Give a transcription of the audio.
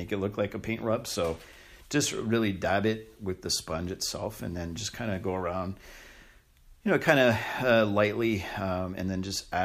it look like a paint rub. So just really dab it with the sponge itself and then just kind of go around you know, kind of uh, lightly, um, and then just